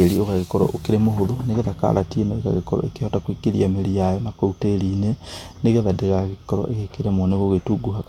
tĩri ũgagĩkorwo ũkĩrĩ mũhũthũ, nĩgetha karati ĩno ĩgagĩkorwo ĩkĩhota kũingĩria mĩri yayo na kũu tĩri-inĩ, nĩgetha ndĩgagĩkorwo ĩkĩremwo nĩ gũgĩtunguha,